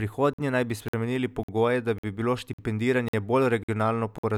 prihodnje naj bi spremenili pogoje, da bi bilo štipendiranje bolj regionalno